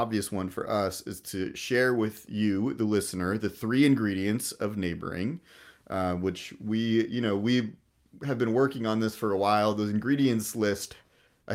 obvious one for us is to share with you, the listener, the three ingredients of neighboring, uh, which we, you know, we have been working on this for a while. Those ingredients list I